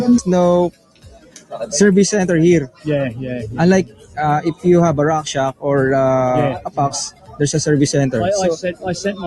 No service center here. Yeah, yeah. yeah. Unlike uh, if you have a rock shock or uh, yeah, a PAX, there's a service center. I, so, I, sent, I sent my